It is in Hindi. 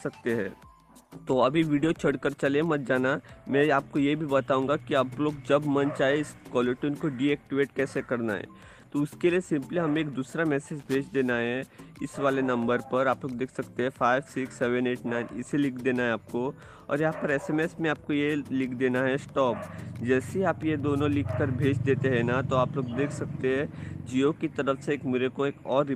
सकते हैं तो अभी वीडियो छोड़कर चले मत जाना मैं आपको ये भी बताऊंगा कि आप लोग जब मन चाहे इस कॉलर ट्यून को डीएक्टिवेट कैसे करना है तो उसके लिए सिंपली हमें एक दूसरा मैसेज भेज देना है इस वाले नंबर पर आप लोग देख सकते हैं five six seven eight nine इसे लिख देना है आपको और यहाँ पर एसएमएस में आपको ये लिख देना है स्टॉप जैसे आप ये दोनों लिख कर भेज देते हैं ना तो आप लोग देख सकते हैं जियो की तरफ से एक मेरे को एक और